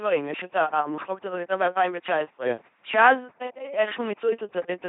דברים. יש את המחלוקת הזאת הייתה ב-2019. כן. שאז אה, איכשהו מיצו את, את